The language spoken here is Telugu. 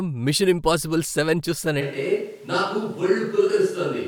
మిషన్ ఇంపాజిబుల్ సెవెన్ చూస్తాన్నంటే నాకు వళ్ళు పులకరిస్తోంది.